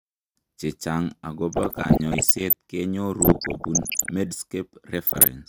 Chechang' akobo kanyoiset kenyoru kobun Medscape reference